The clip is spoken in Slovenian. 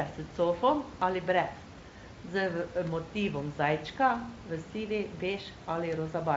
s cofom ali brez, z motivom zajčka, v sivi, bež ali roza